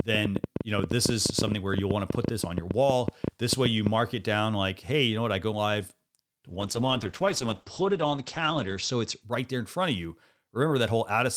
then you know this is something where you'll want to put this on your wall. This way, you mark it down like, hey, you know what? I go live once a month or twice a month, put it on the calendar so it's right there in front of you. Remember that whole out of